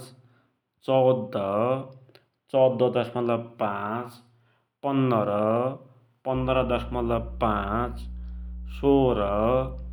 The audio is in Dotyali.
चौध, चौध दशमलब पाचँ, पन्नर, पन्नर दशमलब पाचँ, सोर,